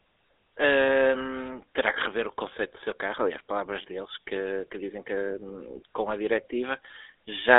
um, terá que rever o conceito do seu carro, aliás, palavras deles que, que dizem que hum, com a diretiva já